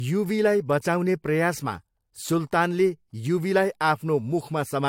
युवीलाई बचाउने प्रयासमा, सुल्तानले युवीलाई आफ्नो मुखमा